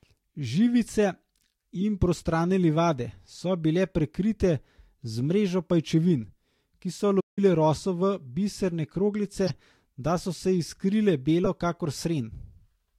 Živice in prostrane livade so bile prekrite z mrežo pajčevin, ki so lovile roso v biserne kroglice, da so se iskrile belo kakor sren.